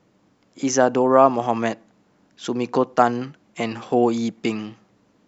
Isadhora Mohamed Sumiko Tan and Ho Yee Ping